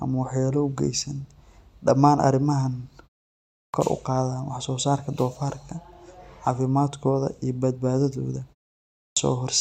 ama waxyeello u geysan. Dhamaan arrimahan kor u qaadaan waxsoosaarka doofaarka, caafimaadkooda iyo badbaadadooda, oo